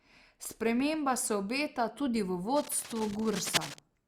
Sprememba se obeta tudi v vodstvu Gursa.